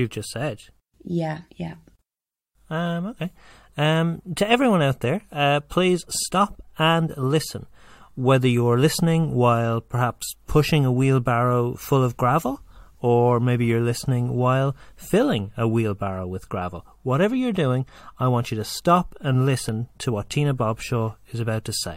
you've just said. Yeah, yeah. Um, okay. Um, to everyone out there, uh, please stop and listen. Whether you're listening while perhaps pushing a wheelbarrow full of gravel, or maybe you're listening while filling a wheelbarrow with gravel. Whatever you're doing, I want you to stop and listen to what Tina Bobshaw is about to say.